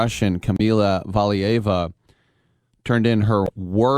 Russian Kamila Valieva turned in her worst